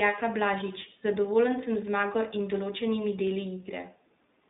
Jaka Blažič: "Zadovoljen sem z zmago in določenimi deli igre.